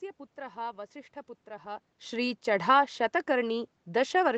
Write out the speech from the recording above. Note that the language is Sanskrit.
पुत्रः वसिष्ठपुत्रः श्री चढा शतकर्णी दश